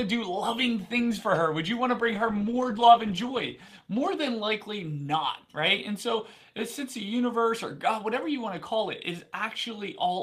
to do loving things for her? Would you want to bring her more love and joy? More than likely not, right? And so, since the universe or God, whatever you want to call it, is actually all